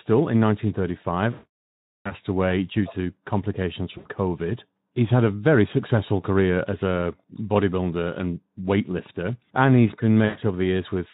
in 1935 passed away due to complications from COVID. He's had a very successful career as a bodybuilder and weightlifter, and he's been mates over the years with